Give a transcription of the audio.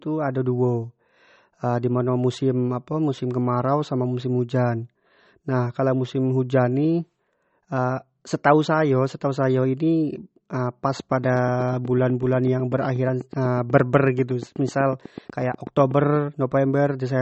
itu ado duo, dimano musim apo kemarau samo musim hujan, nah kalau musim hujan ni setau sayo-setau sayo ini pas pada bulan-bulan yang berakhitan ber-ber gitu, misal kayak oktober, november, desember